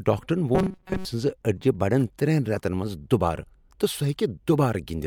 ڈاکٹرن ووٚن أمۍ سٕنزٕ اڈِجہِ بڈن ترٛین ریتن منز دوبارٕ تہٕ سۄ ہیکہ دوبارٕ گندتھ